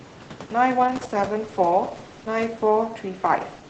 nine one seven four nine four three five